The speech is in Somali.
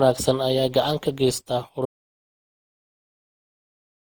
wanaagsan ayaa gacan ka geysta